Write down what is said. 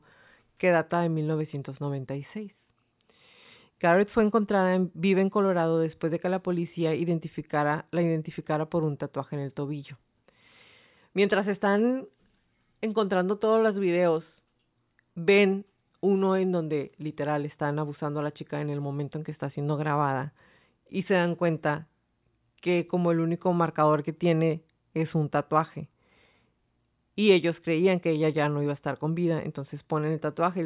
que data de 1996. Garrett fue encontrada en, viva en Colorado después de que la policía la identificara por un tatuaje en el tobillo. Mientras están encontrando todos los videos, ven uno en donde literal están abusando a la chica en el momento en que está siendo grabada y se dan cuenta que como el único marcador que tiene es un tatuaje y ellos creían que ella ya no iba a estar con vida. Entonces ponen el tatuaje y le